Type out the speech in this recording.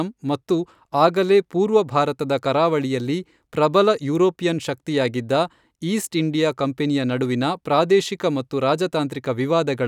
ಮತ್ತು, ಆಗಲೇ ಪೂರ್ವ ಭಾರತದ ಕರಾವಳಿಯಲ್ಲಿ ಪ್ರಬಲ ಯುರೋಪಿಯನ್ ಶಕ್ತಿಯಾಗಿದ್ದ, ಈಸ್ಟ್ ಇಂಡಿಯಾ ಕಂಪನಿಯ ನಡುವಿನ ಪ್ರಾದೇಶಿಕ ಮತ್ತು ರಾಜತಾಂತ್ರಿಕ ವಿವಾದಗಳಲ್ಲಿ